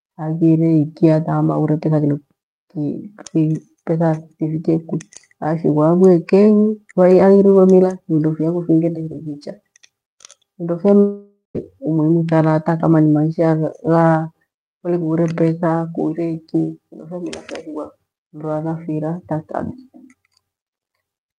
angire iki hata kama aghire petha kifikie kwi ashigwa avivie kinyi ahirirwe mila findo fyakwe fighende kindo kicha. Vindo va mila umuhimu thana, hata kama ni maisha gha kole kuure petha, kuure iki vindo vya mila vyashigwa mru anafira hata kadu.